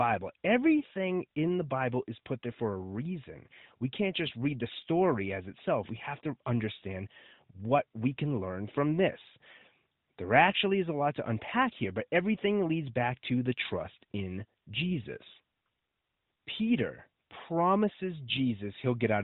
Bible. Everything in the Bible is put there for a reason. We can't just read the story as itself, we have to understand what we can learn from this. There actually is a lot to unpack here, but everything leads back to the trust in Jesus. Peter promises Jesus he'll get out